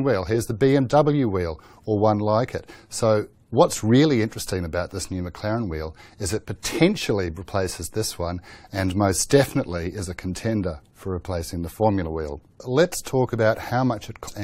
wheel. Here's the BMW wheel or one like it. So What's really interesting about this new McLaren wheel is it potentially replaces this one and most definitely is a contender for replacing the Formula wheel. Let's talk about how much it